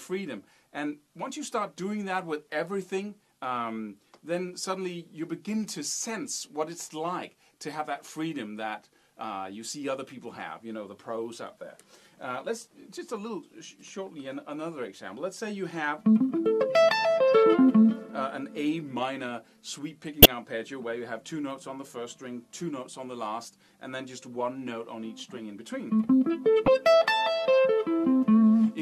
freedom. And once you start doing that with everything, um, then suddenly you begin to sense what it's like to have that freedom that uh, you see other people have, you know, the pros out there. Uh, let's just a little sh shortly an another example. Let's say you have uh, an A minor sweep picking arpeggio where you have two notes on the first string, two notes on the last, and then just one note on each string in between.